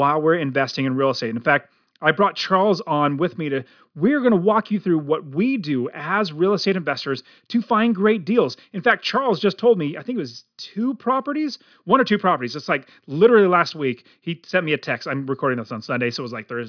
while we're investing in real estate. In fact, I brought Charles on with me to we're going to walk you through what we do as real estate investors to find great deals. In fact, Charles just told me, I think it was two properties, one or two properties. It's like literally last week, he sent me a text. I'm recording this on Sunday, so it was like Thursday.